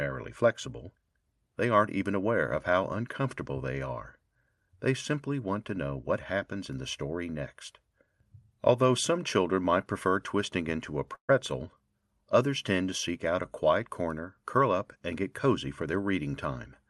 flexible, they aren't even aware of how uncomfortable they are. They simply want to know what happens in the story next. Although some children might prefer twisting into a pretzel, others tend to seek out a quiet corner, curl up, and get cozy for their reading time.